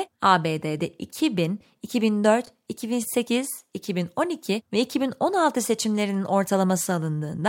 ABD'de 2000, 2004, 2008, 2012 ve 2016 seçimlerinin ortalaması alındığında